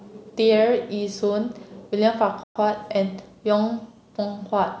Tear Ee Soon William Farquhar and Yong Pung How